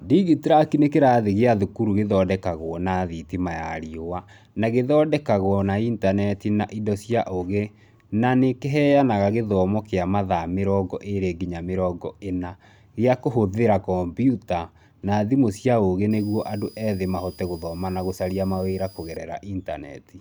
DigiTruck nĩ kĩrathi gĩa thukuru gĩthondekagwo na thitima ya riũa na gĩthondekagwo na intaneti na indo cia ũũgĩ na nĩ kĩheanaga gĩthomo kĩa mathaa mĩrongo ĩrĩ nginya mĩrongo ĩna gĩa kũhũthĩra kompiuta na thimũ cia ũũgĩ nĩguo andũ ethĩ mahote gũthoma na gũcaria mawĩra kũgerera ĩntaneti.